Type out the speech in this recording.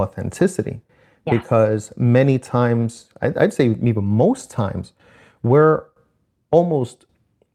authenticity. Yes. Because many times, I'd say even most times, we're almost